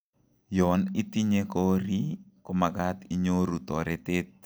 Yon itinye korii komagat inyoruu toretet